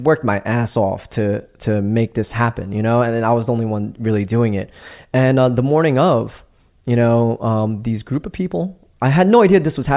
worked my ass off to to make this happen, you know, and, and I was the only one really doing it. And uh, the morning of, you know, um, these group of people, I had no idea this was